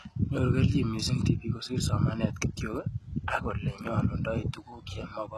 Nyoru kelchin mising' tipik kosir somanet kityo ak ole nyondunoi tuguk che